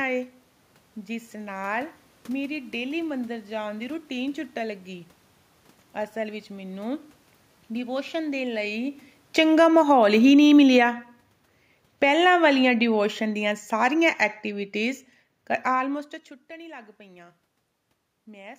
ਆਏ ਜਿਸ ਨਾਲ ਮੇਰੀ ਡੇਲੀ ਮੰਦਰ ਜਾਣ ਦੀ ਰੁਟੀਨ ਛੁੱਟਾ ਲੱਗੀ ਅਸਲ ਵਿੱਚ ਮੈਨੂੰ ਡਿਵੋਸ਼ਨ ਦੇ ਲਈ ਚੰਗਾ ਮਾਹੌਲ ਹੀ ਨਹੀਂ ਮਿਲਿਆ ਪਹਿਲਾਂ ਵਾਲੀਆਂ ਡਿਵੋਸ਼ਨ ਦੀਆਂ ਸਾਰੀਆਂ ਐਕਟੀਵਿਟੀਆਂ ਆਲਮੋਸਟ ਛੁੱਟਣ ਹੀ ਲੱਗ ਪਈਆਂ ਮੈਂ